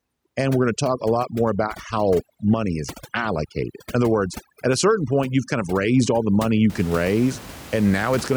and we're going to talk a lot more about how money is allocated. In other words, at a certain point, you've kind of raised all the money you can raise, and now it's going